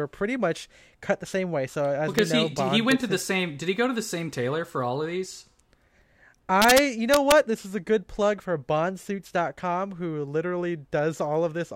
were pretty much cut the same way. So because we know, he, Bond he went to the same. Did he go to the same tailor for all of these? I, you know what? This is a good plug for bondsuits.com, who literally does all of this